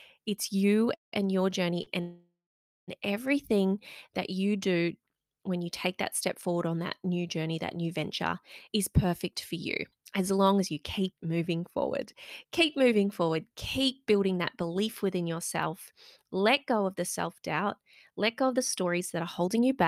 It's you and your journey and everything that you do when you take that step forward on that new journey, that new venture is perfect for you as long as you keep moving forward. Keep moving forward. Keep building that belief within yourself. Let go of the self doubt. Let go of the stories that are holding you